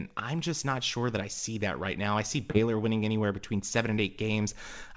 I'm just not sure that I see that right now. I see Baylor winning anywhere between seven and eight games.